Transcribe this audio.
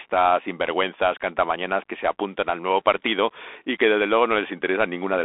sinvergüenzas, cantamañanas que se apuntan al nuevo partido y que desde luego no les interesa ninguna de